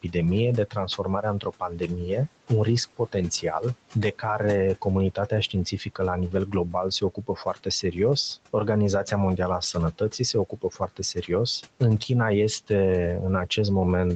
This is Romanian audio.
epidemie, de transformarea într-o pandemie, un risc potențial de care comunitatea științifică la nivel global se ocupă foarte serios, Organizația Mondială a Sănătății se ocupă foarte serios. În China este în acest moment